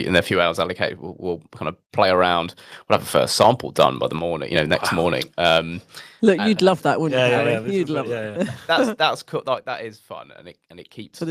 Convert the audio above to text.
in their few hours allocated. We'll, we'll, kind of play around. We'll have a first sample done by the morning. You know, next wow. morning. Um, Look, you'd love that, wouldn't yeah, you? Yeah, yeah, you'd love it. that's that's cool. Like that is fun, and it and it keeps. So there's there's